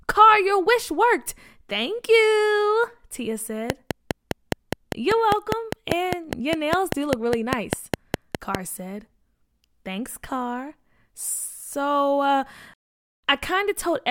Carr, your wish worked! Thank you, Tia said. You're welcome, and your nails do look really nice, Carr said. Thanks, Carr. So, uh, I kind of told